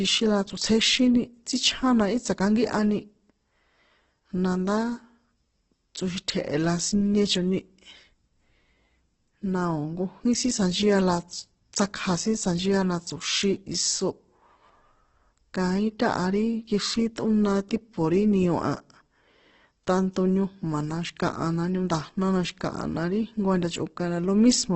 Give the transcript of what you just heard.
Tsjixin la tsotsjexíni tsíchján na í tsakakíhani, nandá, tsoxitje̱he̱ la sinie choni, na o̱ nkojín sin tsjanchia la tsakja sin tsjanchia na tso̱xi iso, kaín táha ri nkexrín ṭꞌóna tipo ri nio a, tanto niojma̱ na, xi̱kaha na nionda̱jna na xi̱kahana, ri jnko ntachꞌokan la lomismo̱